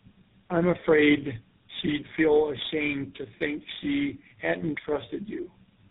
I'm afraid she'd feel ashamed to think she hadn't trusted you.